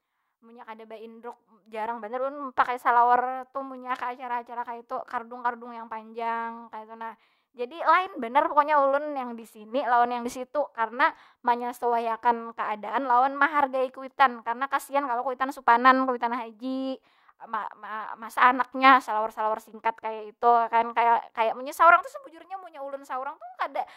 Munnya kada baendruk, jarang banar ulun pakai salawar tu, munnyaka acara- acara kaytu. Karudung- karudung yang panjang kaytu nah. Jadi lain banar pokonya ulun yang di sini lawan yang di situ. Karena manyasuaikan kaadaan lawan mahargai kuitan. Karena kasian kalo kuitan supanan, kuitan haji ma- ma- masa anaknya salawar- salawar singkat kaya itu kan. Kaya- kaya manyiksa urang tu sebujurnya, munnya ulun saurang tu kada,